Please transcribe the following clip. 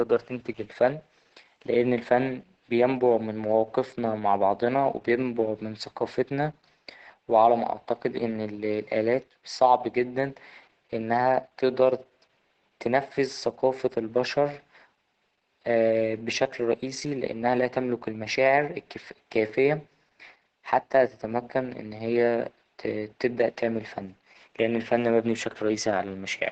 تقدر تنتج الفن لأن الفن بينبع من مواقفنا مع بعضنا وبينبع من ثقافتنا وعلى ما أعتقد إن الألات صعب جدا إنها تقدر تنفذ ثقافة البشر بشكل رئيسي لأنها لا تملك المشاعر الكـ ـ الكافية حتى تتمكن إن هي تـ ـ تبدأ تعمل فن لأن الفن مبني بشكل رئيسي على المشاعر.